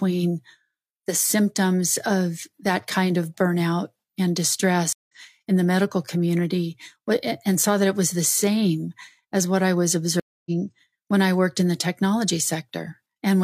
between the symptoms of that kind of burnout and distress in the medical community and saw that it was the same as what I was observing when I worked in the technology sector and